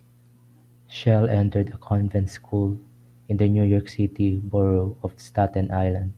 Schell entered a convent school in the New York City borough of Staten Island.